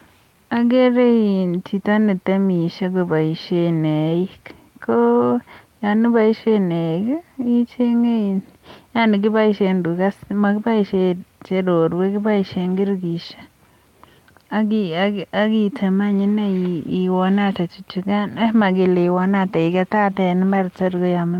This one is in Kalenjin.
Okere chito netemishe koboishen eiik, ko yoon iboishen eiik icheng'e iin yaani kiboishen tukaa kokiboishen cherorwek kiboishen kirkishek ak item aany ineii ak iwonate tuchukan ak mokele iwonate iketate en imbar tor koyom